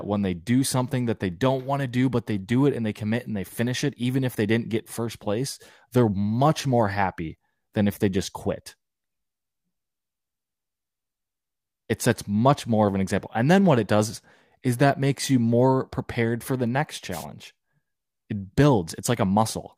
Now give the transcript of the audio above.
when they do something that they don't want to do, but they do it and they commit and they finish it, even if they didn't get first place, they're much more happy than if they just quit. It sets much more of an example. And then what it does is, is that makes you more prepared for the next challenge. It builds, it's like a muscle.